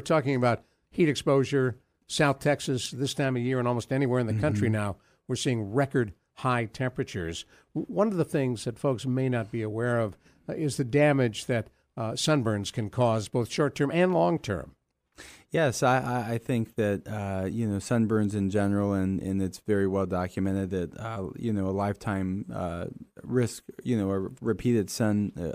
talking about heat exposure, South Texas, this time of year, and almost anywhere in the mm-hmm. country now, we're seeing record high temperatures. One of the things that folks may not be aware of uh, is the damage that uh, sunburns can cause, both short term and long term. Yes, I, I think that uh, you know sunburns in general, and, and it's very well documented that uh, you know a lifetime uh, risk, you know, a repeated sun uh,